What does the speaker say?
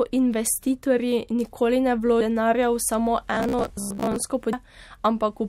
investitorji nikoli ne vložijo denarja v samo eno zagonsko ampak v